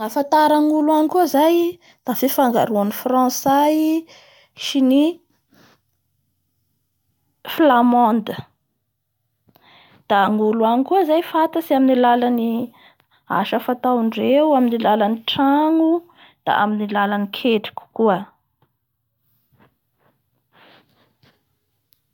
Ngafatara ny olo agny koa zay da fifangaroan'ny frantsay sy ny flamonde da gnolo agny koa zay fantatsy amin'ny alalan'ny asa fataondreo amin'ny trango da amin'ny alaan'ny ketrijy koa